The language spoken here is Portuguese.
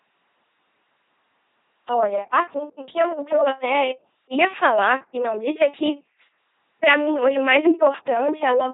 Olha, assim, o que eu, o que eu até ia falar e não disse é que, para mim, hoje o mais importante é uma